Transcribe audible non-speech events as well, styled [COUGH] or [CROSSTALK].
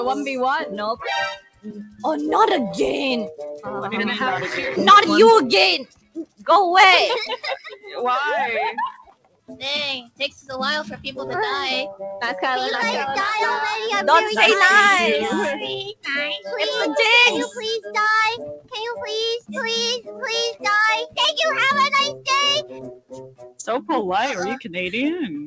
1v1. Nope. Oh, not again. Uh, not you again. Go away. [LAUGHS] Why? Dang, takes us a while for people to die. Nice, Kyler. Nice, Kyler. Die already. Don't say nice. it's the jinx. Can you please die? so polite. Are you Canadian?